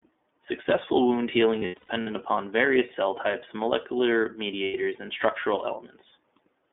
Successful wound healing is dependent upon various cell types, molecular mediators and structural elements.